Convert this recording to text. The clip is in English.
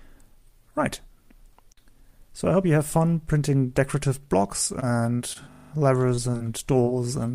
Right. So I hope you have fun printing decorative blocks and levers and doors and